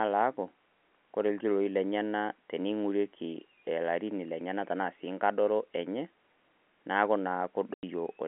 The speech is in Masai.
laaku, ore naa ilkiloi lenyena teneing'orieki naa ilarin sii we enkadoro enye, neaku naa kedoiyo